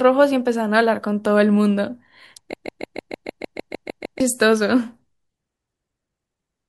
rojos y empezaban a hablar con todo el mundo. chistoso.